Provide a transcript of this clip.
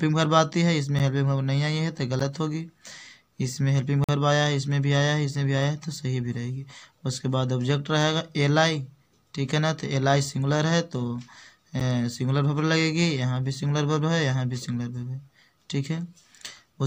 verb आती है इसमें हेल्पिंग वर्ब नहीं आई है तो गलत होगी इसमें हेल्पिंग वर्ब आया है इसमें भी आया है इसमें भी आया है तो सही भी रहेगी उसके बाद ऑब्जेक्ट रहेगा एल आई ठीक है ना तो एल आई सिंगुलर है तो सिंगुलर वर्ब लगेगी यहाँ भी सिंगुलर वर्ब है यहाँ भी सिंगुलर वर्ब है ठीक है